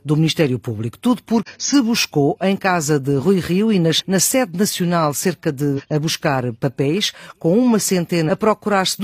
do Ministério Público. Tudo porque se se buscou em casa de Rui Rio e nas na sede nacional, cerca de a buscar papéis com uma centena a procurar-se